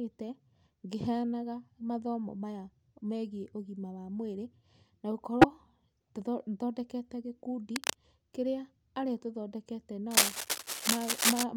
ngĩhenyana mathomo maya megiĩ ũgima wa mũĩrĩ na gũkorwo thondekete gĩkundi kĩrĩa arĩa tũthondekete na o